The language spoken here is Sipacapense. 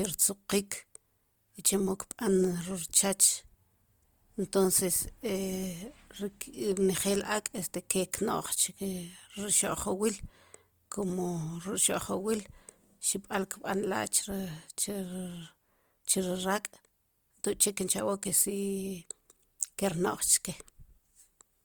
rtzuqik chemo kb'an ri rchoch entonces ri knel ak' este kel kno'j chrij ri rxo'jwil xib'al kb'an la'chre chi chiri raak' tok'chi' kin cha'wa ke si kel rno'j chke.